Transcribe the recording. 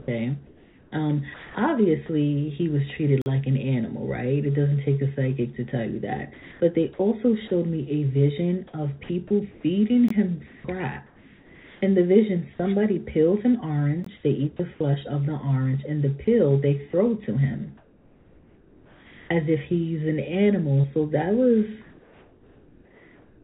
Okay, um, obviously he was treated like an animal, right? It doesn't take a psychic to tell you that. But they also showed me a vision of people feeding him scraps. In the vision, somebody peels an orange, they eat the flesh of the orange, and the pill they throw to him as if he's an animal. So that was,